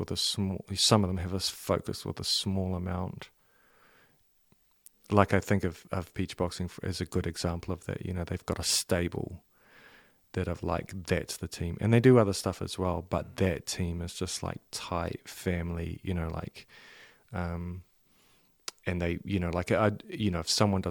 with a small, some of them have a focus with a small amount. Like I think of, of Peach Boxing as a good example of that. You know, they've got a stable that of like, that's the team. And they do other stuff as well, but that team is just like tight family, you know, like. Um, and they you know like i you know if someone